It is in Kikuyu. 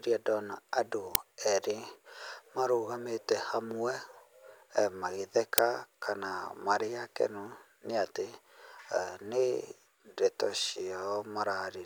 rĩrĩa ndoona andũ erĩ marũgamĩte hamwe, magĩtheka kana marĩ akenu nĩ atĩ, nĩ ndeto ciao maraarĩrĩria,